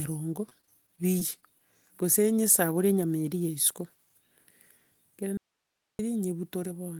emerongo, biyie, gose nyesabore enyama eria ya isiko, ekero nyebutore bono